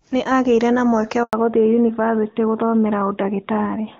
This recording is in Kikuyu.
Nĩ aagĩire na mweke gũthiĩ yunibacĩtĩ gũthomera ũndagĩtarĩ.